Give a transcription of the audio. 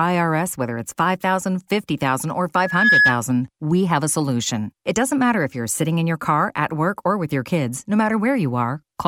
IRS, whether it's 5,000, 50,000, or 500,000, we have a solution. It doesn't matter if you're sitting in your car, at work, or with your kids, no matter where you are,